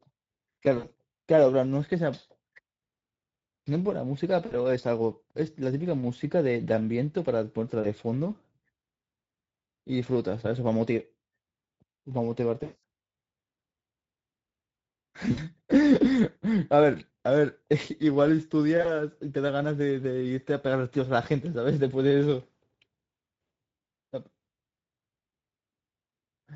claro, claro, claro, no es que sea, no es buena música, pero es algo, es la típica música de, de ambiente para ponerte de fondo y disfrutas, ¿sabes? Para motiv- para motivarte. A ver, a ver, igual estudias y te da ganas de, de irte a pegar los tiros a la gente, ¿sabes? Después de eso.